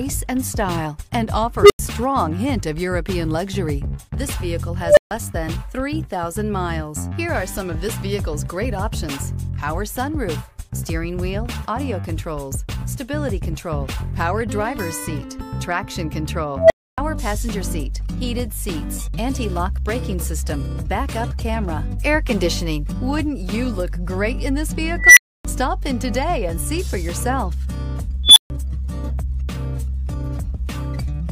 and style and offer strong hint of European luxury. This vehicle has less than 3,000 miles. Here are some of this vehicle's great options. Power sunroof, steering wheel, audio controls, stability control, power driver's seat, traction control, power passenger seat, heated seats, anti-lock braking system, backup camera, air conditioning. Wouldn't you look great in this vehicle? Stop in today and see for yourself.